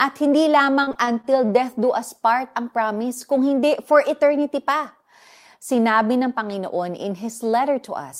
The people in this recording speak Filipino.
At hindi lamang until death do us part ang promise, kung hindi for eternity pa. Sinabi ng Panginoon in His letter to us,